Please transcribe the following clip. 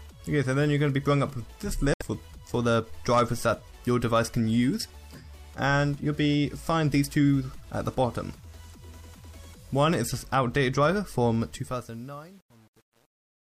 Okay, so then you're going to be brought up with this list for, for the drivers that your device can use. And you'll be find these two at the bottom. One is this outdated driver from 2009 on this list,